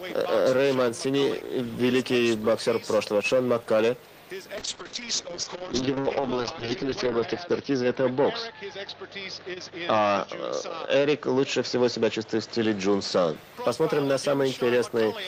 Рэй Мансини – великий боксер прошлого, Шон Маккалли – его область деятельности, область экспертизы – это бокс. А э, Эрик лучше всего себя чувствует в стиле Джун Сан. Посмотрим на самый интересный